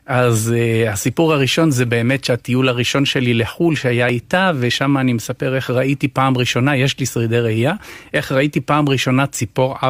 אז uh, הסיפור הראשון זה באמת שהטיול הראשון שלי לחו"ל שהיה איתה, ושם אני מספר איך ראיתי פעם ראשונה, יש לי שרידי ראייה, איך ראיתי פעם ראשונה ציפור